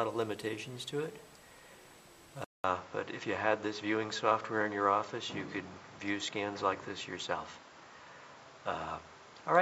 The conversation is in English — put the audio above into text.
of limitations to it. Uh, but if you had this viewing software in your office, you could view scans like this yourself. Uh, all